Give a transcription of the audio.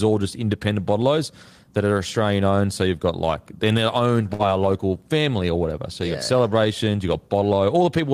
all just independent bottlers that are Australian owned. So you've got like then they're owned by a local family or whatever. So you yeah. got Cellarbrations, you got Bottle, all the people